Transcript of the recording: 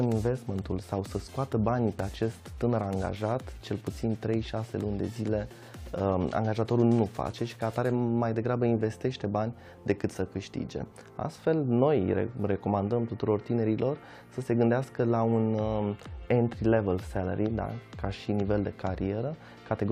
investment-ul sau să scoată banii pe acest tânăr angajat, cel puțin 3-6 luni de zile, um, angajatorul nu face și ca atare mai degrabă investește bani decât să câștige. Astfel, noi recomandăm tuturor tinerilor să se gândească la un um, entry-level salary, da? ca și nivel de carieră. Categoric,